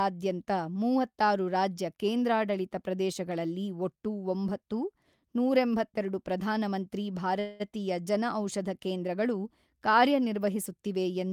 ದೇಶದಾದ್ಯಂತ ಮೂವತ್ತಾರು ರಾಜ್ಯ ಕೇಂದ್ರಾಡಳಿತ ಪ್ರದೇಶಗಳಲ್ಲಿ ಒಟ್ಟು ಒಂಬತ್ತು, ನೂರ ಎಂಬತ್ತೆರಡು ಪ್ರಧಾನ ಮಂತ್ರಿ ಭಾರತೀಯ ಜನಔಷಧ ಕೇಂದ್ರಗಳು ಕಾರ್ಯನಿರ್ವಹಿಸುತ್ತಿವೆ